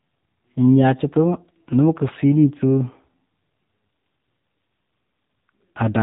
n ya chituwu nibu siditu, a